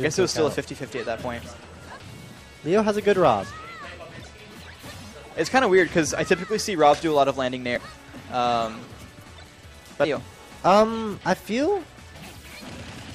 guess it was still out. a 50-50 at that point. Leo has a good Rob. It's kind of weird because I typically see Robs do a lot of landing nair. Um, but Leo. Um, I feel